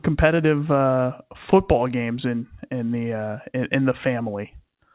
competitive uh, football games in in the uh, in, in, the family.